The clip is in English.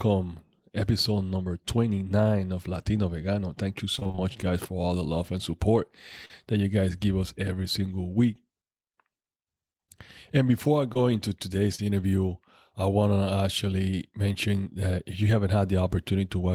welcome. Episode number 29 of Latino Vegano. Thank you so much, guys, for all the love and support that you guys give us every single week. And before I go into today's interview, I want to actually mention that if you haven't had the opportunity to watch